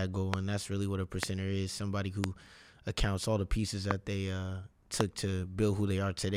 that goal. And that's really what a percenter is: somebody who accounts all the pieces that they uh, took to build who they are today.